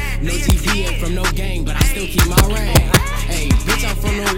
No TV and from no gang, but I still keep my rag. Hey, bitch, I'm from the